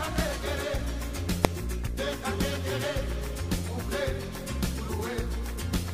querer. Déjate querer, mujer, cruel.